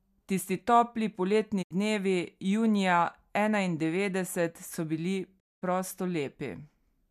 Tisti topli poletni dnevi junija enaindevetdeset so bili preprosto lepi.